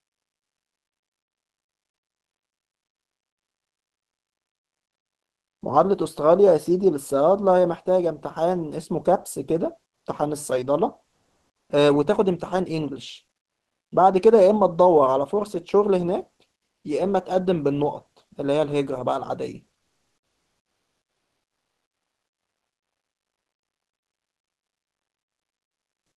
معادلة أستراليا يا سيدي للصيادلة هي محتاجة امتحان اسمه كابس كده امتحان الصيدلة آه، وتاخد امتحان إنجلش بعد كده يا إما تدور على فرصة شغل هناك يا إما تقدم بالنقط اللي هي الهجرة بقى العادية